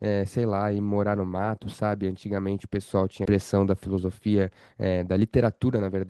é, sei lá, ir morar no mato, sabe? Antigamente o pessoal tinha expressão da filosofia, é, da literatura, na